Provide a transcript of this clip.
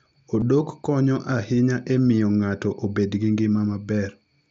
Odok konyo ahinya e miyo ng'ato obed gi ngima maber.